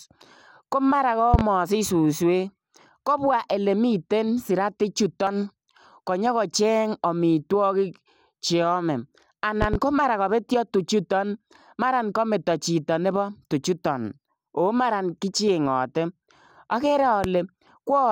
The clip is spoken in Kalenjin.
tuchuutaan kora ko mara masiich susweek kobwa ele miten siratiik chutoon kobwa kole kocheeng amitwagiik cheame anan mara kabetyaan tuchutoo maraan kametaa chitoo nebo chichitoon ago maran kichengathe agere ale kwayate